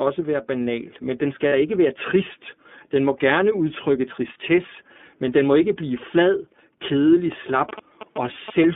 også være banal, men den skal da ikke være trist. Den må gerne udtrykke tristesse, men den må ikke blive flad, kedelig, slap og